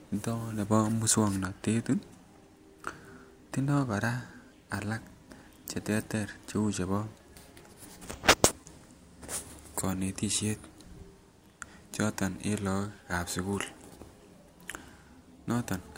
tindo nebo muswognotet ii tindo koraa alak che terter che uu chebo konetisiet choton en lookab sukul, noton